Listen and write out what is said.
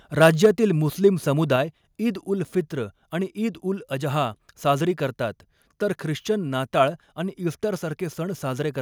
राज्यातील मुस्लिम समुदाय ईद उल फित्र आणि ईद उल अजहा साजरी करतात, तर ख्रिश्चन नाताळ आणि ईस्टरसारखे सण साजरे